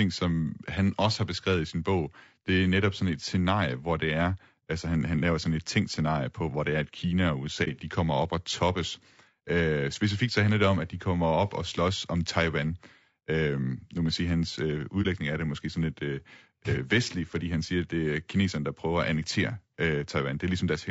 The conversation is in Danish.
ting, som han også har beskrevet i sin bog, det er netop sådan et scenarie, hvor det er, altså han, han laver sådan et tænkt scenarie på, hvor det er, at Kina og USA, de kommer op og toppes. Øh, specifikt så handler det om, at de kommer op og slås om Taiwan. Øh, nu må man sige, hans øh, udlægning er det måske sådan lidt øh, øh, vestlig, fordi han siger, at det er kineserne, der prøver at annektere øh, Taiwan. Det er ligesom deres